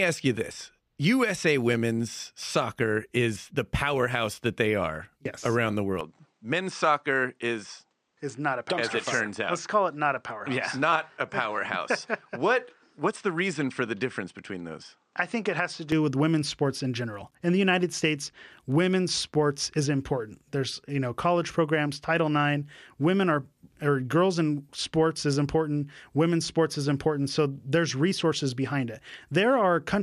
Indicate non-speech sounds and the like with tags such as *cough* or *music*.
ask you this USA women's soccer is the powerhouse that they are yes. around the world. Men's soccer is is not a powerhouse. As it turns out. Let's call it not a powerhouse. Yeah. Not a powerhouse. *laughs* what what's the reason for the difference between those? I think it has to do with women's sports in general. In the United States, women's sports is important. There's, you know, college programs, Title IX. Women are or girls in sports is important, women's sports is important. So there's resources behind it. There are